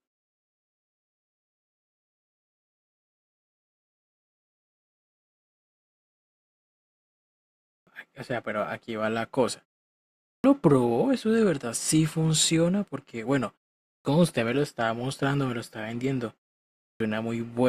o sea, pero aquí va la cosa. lo probó? ¿Eso de verdad sí funciona? Porque, bueno, como usted me lo está mostrando, me lo está vendiendo, suena muy